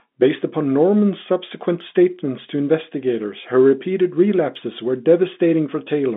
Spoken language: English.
Based upon Normand's subsequent statements to investigators, her repeated relapses were devastating for Taylor.